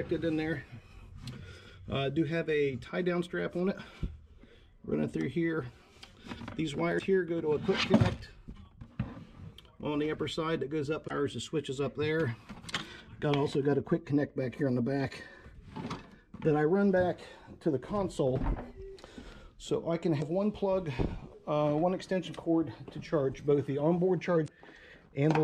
in there. Uh, I do have a tie down strap on it, running through here these wires here go to a quick connect on the upper side that goes up powers the switches up there. Got also got a quick connect back here on the back that I run back to the console so I can have one plug, uh, one extension cord to charge both the onboard charger and the